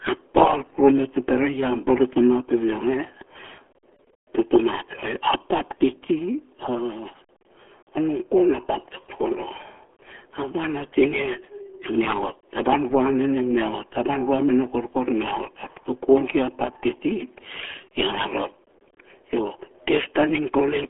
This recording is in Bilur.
apar purumetuperei iabar utuma piu. Apap kiti a anung kona pap takodo avan atinge mea ot a van vua nene mia ot a van vua mena korkor mia ot tuk kodi apap kiti iararat yo kir taning kaule